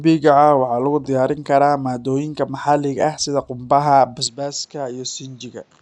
dabiiciga ah waxaa lagu diyaarin karaa maaddooyinka maxaliga ah sida qumbaha, basbaaska, iyo sinjiga.